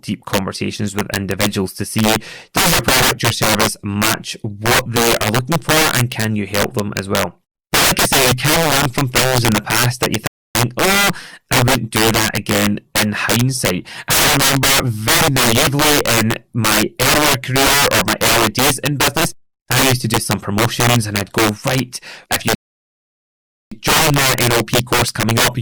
deep conversations with individuals to see does your product, your service match what they are looking for and can you help them as well? But like I say, you can learn from things in the past that you think, oh, I wouldn't do that again in hindsight. I remember very naively in my earlier career or my early days in business, I used to do some promotions and I'd go, right, if you join my NLP course coming up,